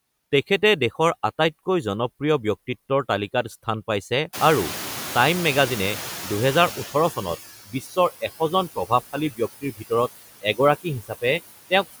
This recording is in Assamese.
তেখেতে দেশৰ আটাইতকৈ জনপ্ৰিয় ব্যক্তিত্বৰ তালিকাত স্থান পাইছে, আৰু টাইম ম্যাগাজিনে ২০১৮ চনত বিশ্বৰ ১০০ জন প্ৰভাবশালী ব্যক্তিৰ ভিতৰত এগৰাকী হিচাপে তেওঁক